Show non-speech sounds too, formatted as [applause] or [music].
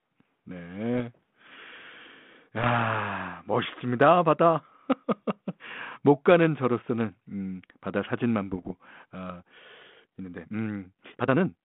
네. 야, 멋있습니다. 바다. [laughs] 못 가는 저로서는 음, 바다 사진만 보고 아 있는데 음. 바다는